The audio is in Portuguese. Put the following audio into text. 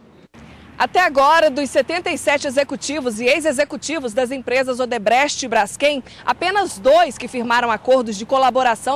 Até agora, dos 77 executivos e ex-executivos das empresas Odebrecht e Braskem, apenas dois que firmaram acordos de colaboração